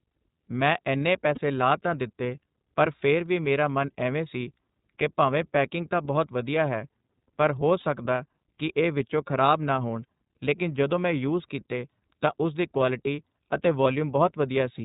ਮੈਂ ਇੰਨੇ ਪੈਸੇ ਲਾ ਤਾਂ ਦਿੱਤੇ, ਪਰ ਫਿਰ ਵੀ ਮੇਰਾ ਮਨ ਐਵੇਂ ਸੀ ਕਿ ਭਾਵੇਂ ਪੈਕਿੰਗ ਤਾਂ ਬਹੁਤ ਵਧੀਆ ਹੈ, ਪਰ ਹੋ ਸਕਦਾ ਕਿ ਇਹ ਵਿੱਚੋਂ ਖ਼ਰਾਬ ਨਾ ਹੋਣ, ਲੇਕਿਨ ਜਦੋਂ ਮੈਂ ਯੂਜ਼ ਕੀਤੇ ਤਾਂ ਉਸ ਦੀ ਕੁਆਲਟੀ ਅਤੇ ਵੋਲੀਅਮ ਬਹੁਤ ਵਧੀਆ ਸੀ